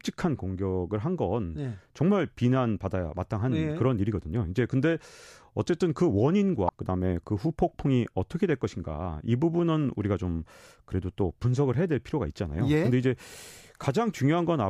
끔찍한 공격을 한건 네. 정말 비난받아야 마땅한 네. 그런 일이거든요. 이제 근데 어쨌든 그 원인과 그다음에 그 후폭풍이 어떻게 될 것인가 이 부분은 우리가 좀 그래도 또 분석을 해야 될 필요가 있잖아요. 예. 근데 이제 가장 중요한 건